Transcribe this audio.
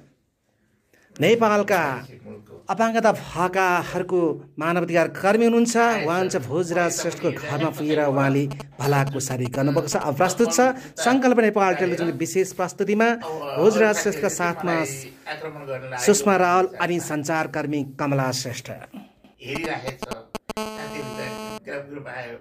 नेपालका अपाङ्गता भएकाहरूको मानवाधिकार कर्मी हुनुहुन्छ उहाँ चाहिँ भोजराज श्रेष्ठको घरमा पुगेर उहाँले भलाको सारी गर्नुभएको छ अब प्रस्तुत छ सङ्कल्प नेपाल टेलिभिजन विशेष प्रस्तुतिमा भोजराज श्रेष्ठका साथमा सुषमा रावल अनि सञ्चारकर्मी कमला श्रेष्ठ